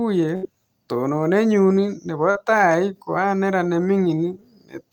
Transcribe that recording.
iguyee tononet nyuu nepo tai koa neran nemining